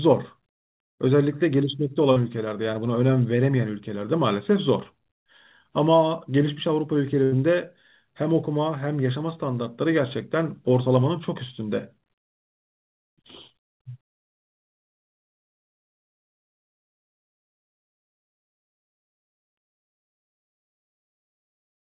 zor. Özellikle gelişmekte olan ülkelerde yani buna önem veremeyen ülkelerde maalesef zor. Ama gelişmiş Avrupa ülkelerinde hem okuma hem yaşama standartları gerçekten ortalamanın çok üstünde.